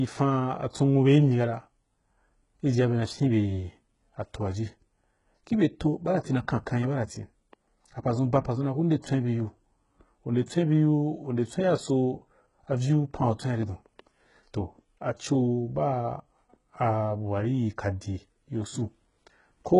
ikana atsun wube imyi kata ijiji bena ryebe-ata- aji kibye to badari na khakha yi badati, apazun ba pazun dan ku ndetsen biyu, u ndetswen bi yu u udentswen ya so anyu acho-baa abvari yi katsi besu ko